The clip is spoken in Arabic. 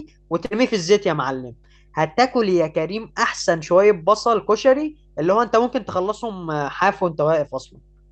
وترميه في الزيت يا معلم هتاكل يا كريم احسن شوية بصل كشري اللي هو انت ممكن تخلصهم حاف وانت واقف اصلا